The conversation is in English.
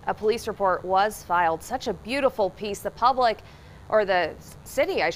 A police report was filed. Such a beautiful piece. The public, or the city, I